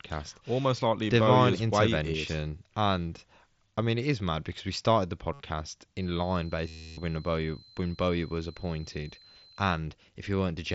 podcast. Almost like Lee Divine Bowyer's intervention. And I mean, it is mad because we started the podcast in line basically when Bowyer, when Bowyer was appointed. And if you weren't